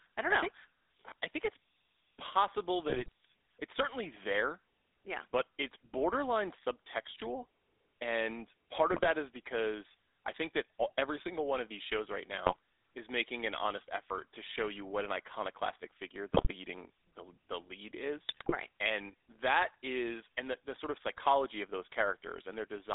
I don't know. I think, I think it's possible that it's it's certainly there yeah. But it's borderline subtextual. And part of that is because I think that every single one of these shows right now is making an honest effort to show you what an iconoclastic figure the leading the the lead is. Right. And that is and the, the sort of psychology of those characters and their